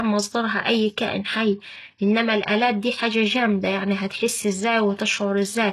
مصدرها أي كائن حي إنما الآلات دي حاجة جامدة يعني هتحس إزاي وتشعر إزاي